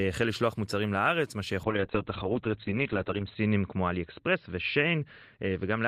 החל לשלוח מוצרים לארץ, מה שיכול לייצר תחרות רצינית לאתרים סינים כמו אלי אקספרס ושיין, אה, וגם